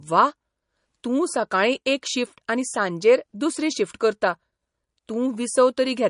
व्वा! तूं सकाळीं एक शिफ्ट आनी सांजेर दुसरी शिफ्ट करता! तूं विसव तरी घेता